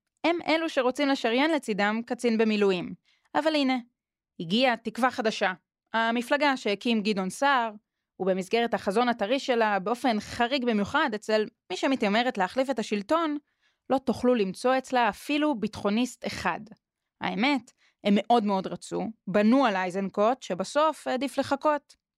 הם אלו שרוצים לשריין לצידם קצין במילואים. אבל הנה הגיעה תקווה חדשה המפלגה שהקים גדעון סער ובמסגרת החזון הטרי שלה באופן חריג במיוחד אצל מי שמתיימרת להחליף את השלטון לא תוכלו למצוא אצלה אפילו ביטחוניסט אחד. האמת, הם מאוד מאוד רצו, בנו על אייזנקוט, שבסוף העדיף לחכות,